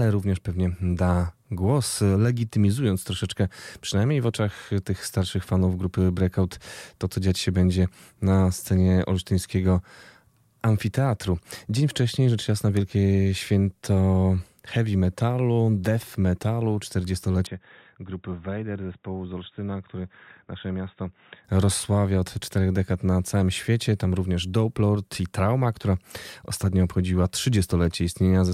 również pewnie da głos, e, legitymizując troszeczkę, przynajmniej w oczach tych starszych fanów grupy Breakout, to co dziać się będzie na scenie olsztyńskiego amfiteatru. Dzień wcześniej, rzecz jasna, wielkie święto heavy metalu, death metalu, 40-lecie grupy Vader, zespołu z Olsztyna, który nasze miasto rozsławia od czterech dekad na całym świecie. Tam również Lord i Trauma, która ostatnio obchodziła 30-lecie istnienia